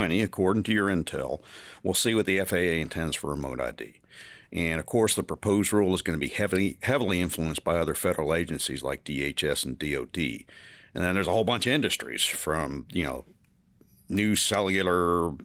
according to your intel, we'll see what the FAA intends for remote ID. And of course, the proposed rule is going to be heavily, heavily influenced by other federal agencies like DHS and DOD. And then there's a whole bunch of industries from, you know, new cellular